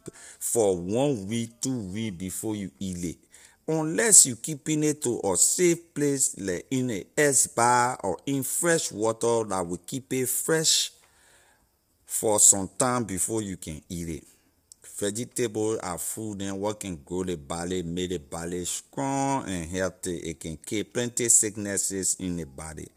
for one week two week before you eat ley unless you keeping it to a safe place like in ley ice bah or in fresh water la wey keep it fresh for some time before you can eat ley vegetable are food neh where can grow ley body may ley body strong and healthy a can kay plenty sicknesses in ley body